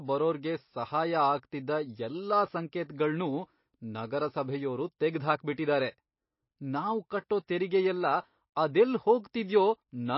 ಬರೋರ್ಗೆ ಸಹಾಯ ಆಗ್ತಿದ್ದ ಎಲ್ಲಾ ಸಂಕೇತ್ಗಳ್ನೂ ನಗರಸಭೆಯೋರು ತೆಗ್ದ್ಹಾಕ್ಬಿಟಿದಾರೆ. ನಾವು ಕಟ್ಟೋ ತೆರಿಗೆ ಎಲ್ಲ ಅದೆಲ್ಲ್ ಹೋಗ್ತಿದ್ಯೋ